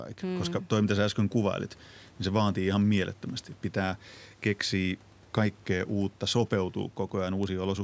kaiken. Mm. Koska toi, mitä sä äsken kuvailit, niin se vaatii ihan mielettömästi. Pitää keksiä kaikkea uutta, sopeutuu koko ajan uusiin